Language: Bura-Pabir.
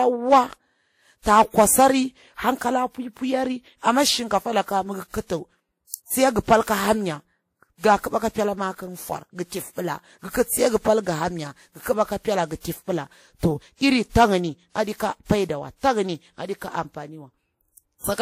wa, ta kwasari hankala pwi pwi yari, amma shinkafa laka mi ngir kito tsai ngi pal ka hamya ki laɓa ka pela ngi tifbila iri ta ngini aɗika am faniwa, aɗika paida wa,